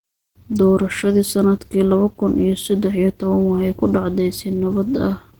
Doorashadii sannadkii laba kun iyo saddex iyo toban waxay ku dhacday si nabad ah.